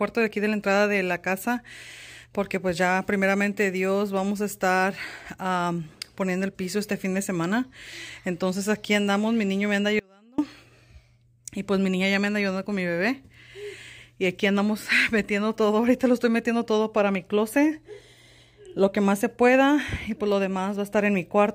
cuarto de aquí de la entrada de la casa, porque pues ya primeramente Dios vamos a estar poniendo el piso este fin de semana. Entonces aquí andamos, mi niño me anda ayudando y pues mi niña ya me anda ayudando con mi bebé. Y aquí andamos metiendo todo, ahorita lo estoy metiendo todo para mi closet lo que más se pueda y pues lo demás va a estar en mi cuarto